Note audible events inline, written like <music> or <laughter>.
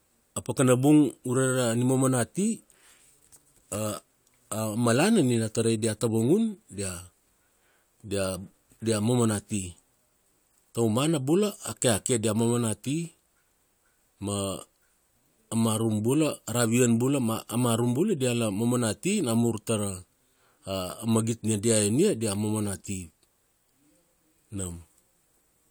A pakana bung ure ra nimomo na tea, <hesitation> a malana nina a tarai dia tavangun, dia, dia, dia momo na ti. Taumana bula a keake dia momo na ti, ma a marum bula, a ravian bula ma a marum bula diala momona ti namur tara magit ni dia ian ia, dia momo na ti. Nam.